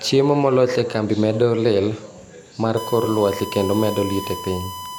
chiemo molos e kambi medo lil mar kor lwasi kendo medo liet epiny.